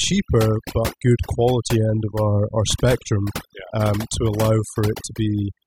cheaper but good quality end of our our spectrum yeah. um, to allow for it to be